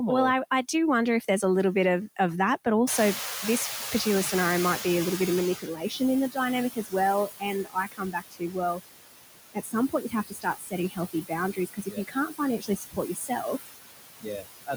Or? Well, I, I do wonder if there's a little bit of, of that, but also this particular scenario might be a little bit of manipulation in the dynamic as well. And I come back to, well, at some point you have to start setting healthy boundaries because if you can't financially support yourself, yeah,